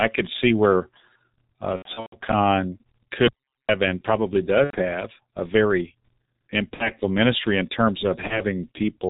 could see where uh, SoulCon could have and probably does have a very impactful ministry in terms of having people